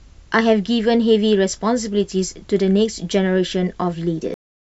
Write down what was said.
I have given heavy responsibilities to the next generation of leaders